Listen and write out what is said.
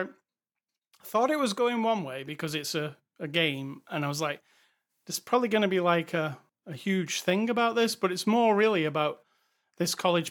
thought it was going one way because it's a, a game, and I was like, there's probably going to be like a, a huge thing about this, but it's more really about this college